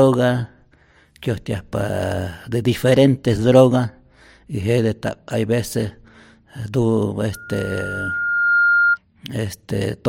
droga, kyojtyajpaa de diferentes droga y jete ta'p hay veces duro est estee